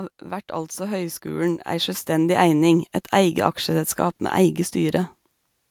av vert altså høgskulen ei sjølvstendig eining, eit eige aksjeselskap med eige styre.